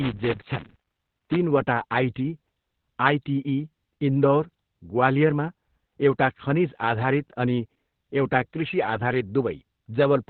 SEZ छन्, तिनवटा IT, ITE Indore, ग्वालियरमा, एउटा खनिजआधारित अनि एउटा कृषिआधारित दुवै जबलपुरमा